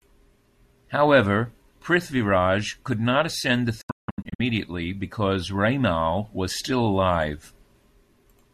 However, Prithviraj could not ascend the throne immediately because Raimal was still alive.